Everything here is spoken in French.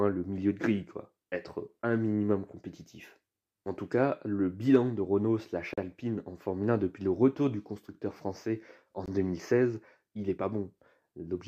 le milieu de grille, quoi. Être un minimum compétitif. En tout cas, le bilan de Renault/Alpine en Formule 1 depuis le retour du constructeur français en 2016, il n'est pas bon. L'objectif